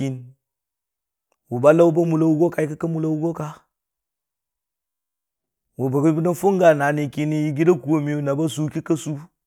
kin, wʊ ba laʊ ba mʊlla wʊgaka ki, kamʊlla wʊga ka. Wʊ bə nən fʊgga naani kinni yigiira kʊ wa miyʊ na ba sʊ ki, ka sʊ